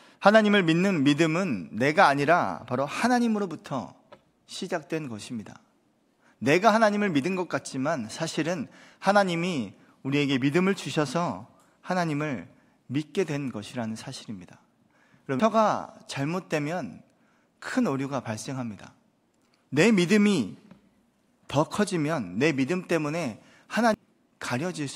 하나님을 믿는 믿음은 내가 아니라 바로 하나님으로부터 시작된 것입니다. 내가 하나님을 믿은 것 같지만 사실은 하나님이 우리에게 믿음을 주셔서 하나님을 믿게 된 것이라는 사실입니다. 그럼 순서가 잘못되면 큰 오류가 발생합니다. 내 믿음이 더 커지면 내 믿음 때문에 하나님이 가려질